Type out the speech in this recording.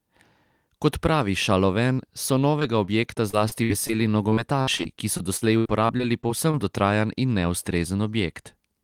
Kot pravi Šaloven, so novega objekta zlasti veseli nogometaši, ki so doslej uporabljali povsem dotrajan in neustrezen objekt.